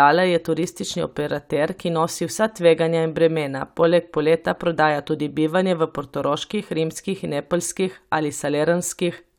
letala je turistični operater, ki nosi vsa tveganja in bremena, poleg poleta prodaja tudi bivanje v portoroških, rimskih in neapeljskih ali salernskih